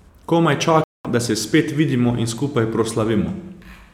Komaj čakam, da se spet vidimo in skupaj proslavimo.